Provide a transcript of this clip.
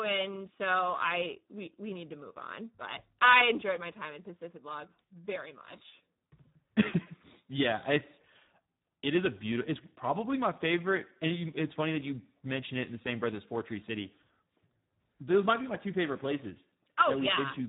and so I we we need to move on. But I enjoyed my time in Pacific Log very much. yeah, it's it is a beautiful. It's probably my favorite, and it's funny that you mention it in the same breath as Fortree City. Those might be my two favorite places oh, that we've yeah. been to